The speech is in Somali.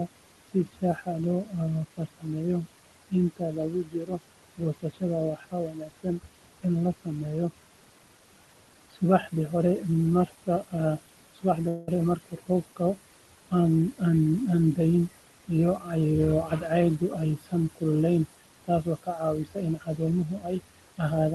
si shaaha loo farsameeyo inta lagu jiro goosashada waxaa wanaagsan in la sameeyo subaxdii hore marka roobku aanu da’in iyo cadceedu aysan kululayn taasoo ka caawisa in caleemaha ay ahaadaan